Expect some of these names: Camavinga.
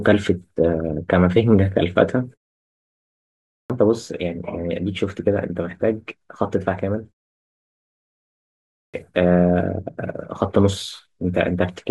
كلفت آه، كامافينجا كلفتها انت بص يعني يعني اديك شفت كده انت محتاج خط دفاع كامل آه، خط نص انت انت ارتكاز